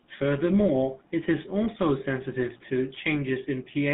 Furthermore, it is also sensitive to changes in pH